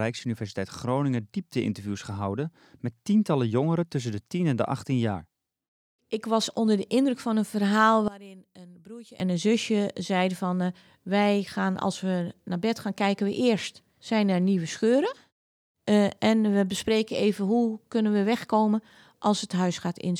Rijksuniversiteit Groningen diepte-interviews gehouden met tientallen jongeren tussen de 10 en de 18 jaar ik was onder de indruk van een verhaal waarin een broertje en een zusje zeiden van eh, wij gaan als we naar bed gaan kijken we eerst zijn er nieuwe scheuren eh, en we bespreken even hoe kunnen we wegkomen als het huis gaat